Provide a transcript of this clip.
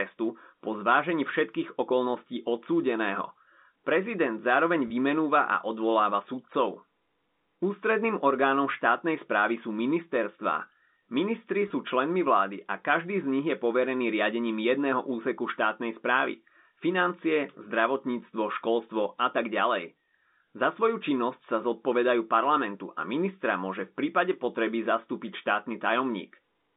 trestu po zvážení všetkých okolností odsúdeného, Prezident zároveň vymenúva a odvoláva sudcov. Ústredným orgánom štátnej správy sú ministerstva. Ministri sú členmi vlády a každý z nich je poverený riadením jedného úseku štátnej správy – financie, zdravotníctvo, školstvo a tak ďalej. Za svoju činnosť sa zodpovedajú parlamentu a ministra môže v prípade potreby zastúpiť štátny tajomník.